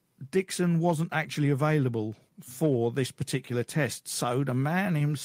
Dixon wasn't actually available for this particular test, so the man